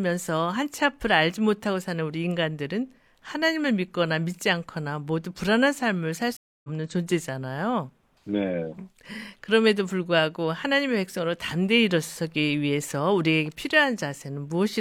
살면서 한 치 앞을 알지 못하고 사는 우리 인간들은 하나님을 믿거나 믿지 않거나 모두 불안한 삶을 살 없는 존재잖아요. 네. 그럼에도 불구하고 하나님의 백성으로 담대히 일어서기 위해서 우리에게 필요한 자세는 무엇이라고